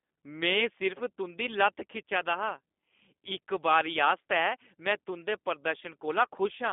मैं सिर्फ तुंʼदी लʼत्त खिच्चा दा हा। इक बारी आस्तै, मैं तुंʼदे प्रदर्शन कोला खुश